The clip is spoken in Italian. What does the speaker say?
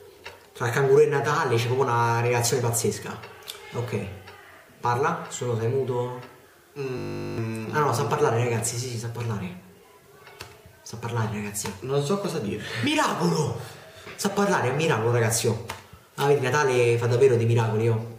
Tra canguro e Natale c'è proprio una relazione pazzesca. Ok. Parla? Solo sei muto? Mm. Ah no, sa parlare ragazzi, sì, sì, sa parlare. Sa parlare ragazzi. Non so cosa dire. Miracolo! Sa parlare, è un miracolo ragazzi. Oh. Ah, vedi, Natale fa davvero dei miracoli, oh.